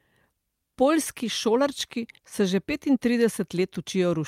Poljski šolarčki se že petintrideset let učijo